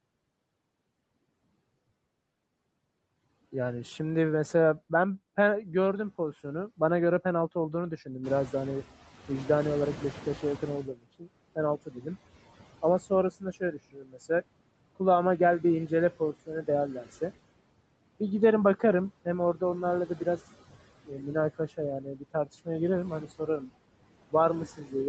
Yani şimdi mesela ben pe- gördüm pozisyonu. Bana göre penaltı olduğunu düşündüm. Biraz da hani vicdani olarak Beşiktaş'a yakın olduğum için penaltı dedim. Ama sonrasında şöyle düşünürüm mesela. Kulağıma gel bir incele pozisyonu değerlerse. Bir giderim bakarım. Hem orada onlarla da biraz e, münakaşa yani bir tartışmaya girerim. Hani sorarım. Var mı sizce? Yok mu